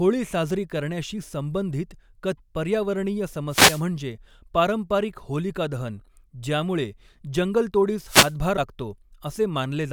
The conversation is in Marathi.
होळी साजरी करण्याशी संबंधित कथित पर्यावरणीय समस्या म्हणजे पारंपरिक होलिकादहन, ज्यामुळे जंगलतोडीस हातभार लागतो असे मानले